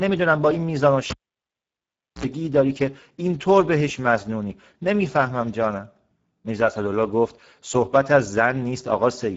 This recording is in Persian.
نمیدونم با این میزان و کشتگی داری که اینطور بهش مزنونی نمیفهمم جانم میرزا اسدالله گفت صحبت از زن نیست آقا سید